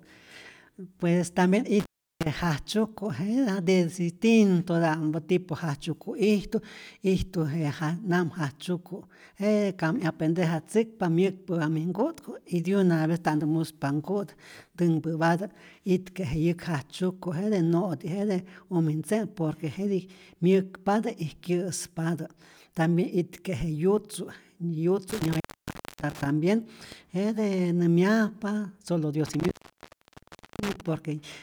Pues tambien itke jajtzyuku', jete de distintota'mpä tipo jajtzyuju' ijtu, ijtu je ja nam jajtzyuku, jete kam 'yapendejatzäkpa myäkpä'pä mij nku'tku y diuna vez nta'tä muspa nku'tä, ntänhpä'patä, itke' je yäk jajtzyuku' jete no'ti' jete umij ntze'mu por que jetij myäkpatä y kyä'spatä, tambien itke' je yutzu', yutzu tambien, jete nämyajpa solo diojsi por que